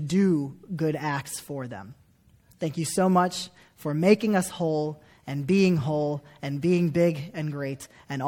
do good acts for them. Thank you so much for making us whole and being whole and being big and great and